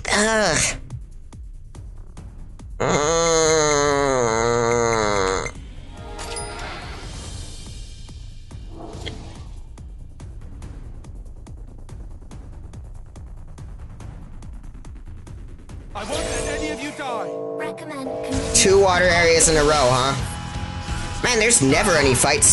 ugh. there's never any fights